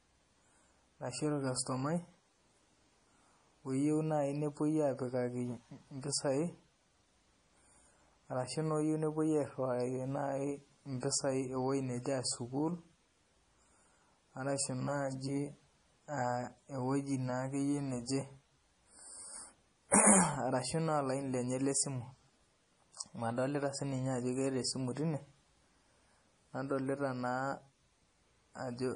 ashu orkastomai oyieu nepuoi apikaki mpisai ashu oyieu nepuoi airiwaki mpisai ewou nejebaa sukul ashu nai ewueji naake neje arashubna olaini lenye le simu na adolta ajo eeta olaini lenye lesimu netii